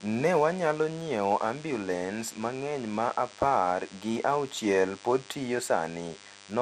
ne wanyalo nyiewo ambulens mang’eny ma apar gi auchiel pod tiyo sani,”